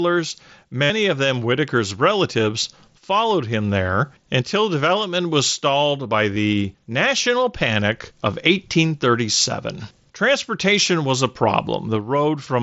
settlers, many of them Whitaker's relatives, followed him there until development was stalled by the national panic of 1837. Transportation was a problem. The road from